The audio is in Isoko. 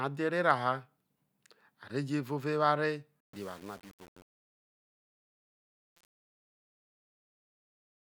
adhe erera ha a re je vovo ewure rri eware no a bi vovo oke anwue okue